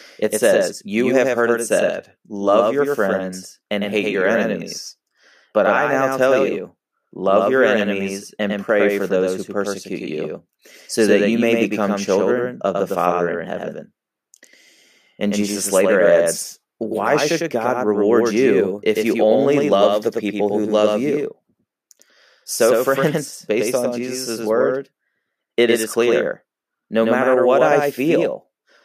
it says, You have heard it said, love your friends and hate your enemies. But I now tell you, love your enemies and pray for those who persecute you, so that you may become children of the Father in heaven. And Jesus later adds, Why should God reward you if you only love the people who love you? So, friends, based on Jesus' word, it is clear no matter what I feel,